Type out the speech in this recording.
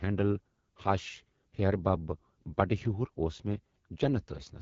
Handle ہَش ہِحٮ۪ربَب بَڈٕ ہِحُر اوس مےٚ جَنَت ٲسۍ نَس۔